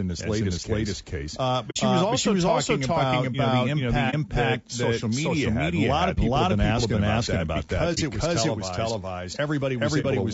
as in this latest case. Uh, but she was also talking about you know the impact that social media had, and a lot of people have been asking about that because it was televised. Everybody was able to